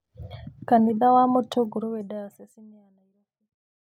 Kanitha wa Mutunguru wĩ diocese ya Nairobi.